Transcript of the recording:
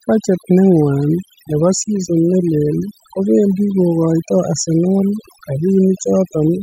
budget neng'wa nebo season ne leel kobendi kokoitoi Arsenal rabiinichoto